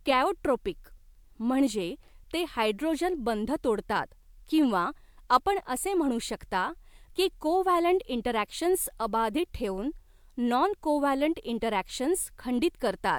Chaotropic म्हणजे ते hydrogen बंध तोडतात किंवा आपण असे म्हणू शकता की कोव्हॅलंट इंटरॅक्शन्स अबाधित ठेवून नॉन कोव्हॅलंट इंटरॅक्शन्स खंडित करतात.